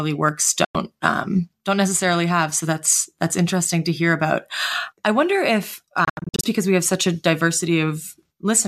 works don't um, don't necessarily have. So that's that's interesting to hear about. I wonder if um, just because we have such a diversity of